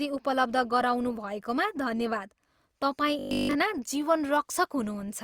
उपलब्ध गराउनुभएकोमा धन्यवाद। तपाईँ एकजना जीवनरक्षक हुनुहुन्छ।